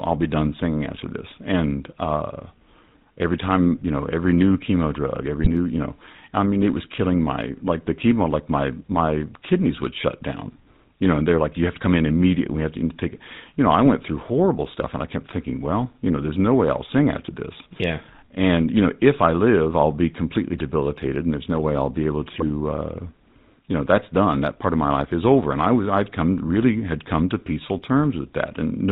I'll be done singing after this. And uh, every time, you know, every new chemo drug, every new, you know, I mean, it was killing my like the chemo, like my my kidneys would shut down. You know, and they're like, you have to come in immediately. We have to take it. You know, I went through horrible stuff, and I kept thinking, well, you know, there's no way I'll sing after this. Yeah. And you know, if I live, I'll be completely debilitated, and there's no way I'll be able to. Uh, you know that's done that part of my life is over and i was i'd come really had come to peaceful terms with that and no